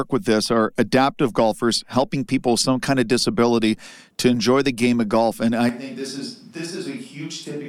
with this, are adaptive golfers, helping people with some kind of disability to enjoy the game of golf. And I think this is this is a huge tipping